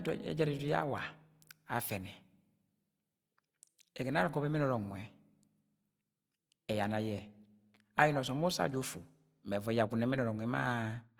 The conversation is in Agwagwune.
ejara edudu ye awa afene, ẹgọnọ yẹ ara agọbọ ẹmėn ọrọk nwẹ ẹyana ẹgọnọ yẹ ara agọbọ ẹmẹn ọrọk nwe ẹyana yẹ ayẹnẹ ọsọm wu ussẹ ajẹ ufu mẹ ẹvọi yẹ agwuni ẹmẹn ọrọk nwẹ ma ma